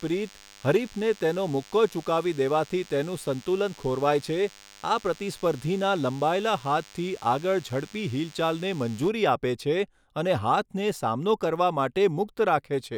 વિપરીત, હરીફને તેનો મુક્કો ચૂકાવી દેવાથી તેનું સંતુલન ખોરવાય છે, આ પ્રતિસ્પર્ધીના લંબાયેલા હાથથી આગળ ઝડપી હિલચાલને મંજૂરી આપે છે અને હાથને સામનો કરવા માટે મુક્ત રાખે છે.